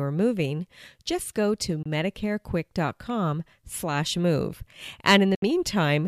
Are Moving, just go to medicarequick.com slash move. And in the meantime,